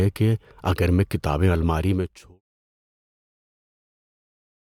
ہے کہ اگر میں کتابیں الماری میں چھوڑ دوں گا تو اس کو دیمک لگ جائے گی۔